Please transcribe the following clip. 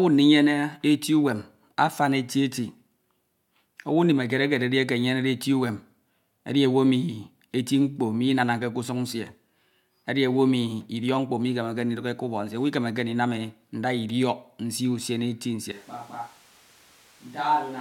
ndiniyene eti uwem ayam eti eti, owu ndimekied eke ededi eke enyenede eti uwam edi owu emi eti mkpo minanske ke usun̄ nsie. echi owu emi idiok mkpo mikeneke ndiduk eku ubọk nsie, ikemennnke ndida idiọk nsi usiene eti nsie kpakakpak. Ntok oro anam